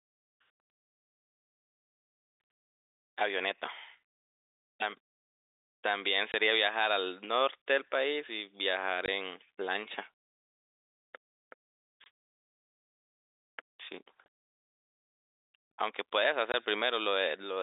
Avioneta. Tam- también sería viajar al norte del país y viajar en lancha, sí. Aunque puedes hacer primero lo de, lo